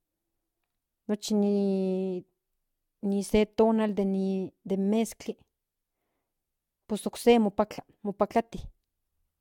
Nochi ni se tonal den meskli pues okse mopatla mopatlati.